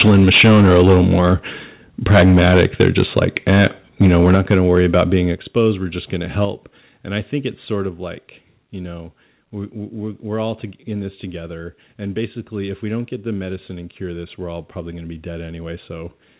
and Michonne are a little more pragmatic. They're just like, eh, you know, we're not going to worry about being exposed. We're just going to help. And I think it's sort of like, you know, we, are all in this together. And basically, if we don't get the medicine and cure this, we're all probably going to be dead anyway. So